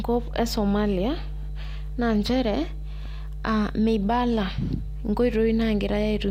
enkoitoi esomalia naa nchere, meibala, inkoitoi naagirae